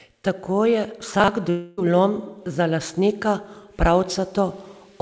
Tako je vsak vlom za lastnika pravcato